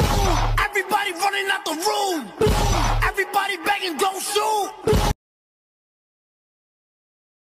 Everybody running out the room. Everybody begging, don't shoot.